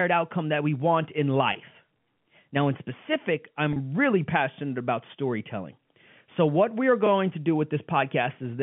outcome that we want in life. Now, in specific, I'm really passionate about storytelling. So, what we are going to do with this podcast is